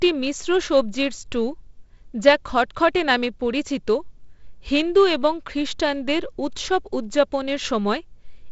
মিশ্র সবজির স্টু, যা খটখটে নামে পরিচিত, হিন্দু এবং খ্রিষ্টানদের উৎসব উদযাপনের সময়